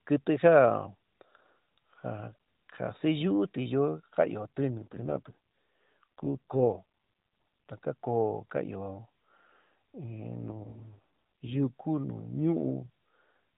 Kɨtɨ ja ja ja siyu'utɨ yoó ka ɨó tɨnitɨ jina'ati ku ko'o taka ko'o ka ɨó nu yuku, nu ñuu.